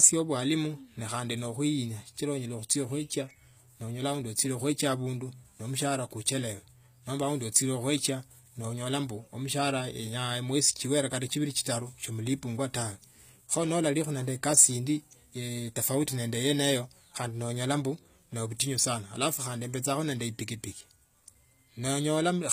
ya bwalimu ne khandi nekhainia noochia lingali bulano nolola bulamu bubwo bwakaboa buyayi kho obulamu bulayi bwenya mwene uipange wenya khuipanga nolinende mkanda mtiti norakamo chifwa nobula mkunda nawara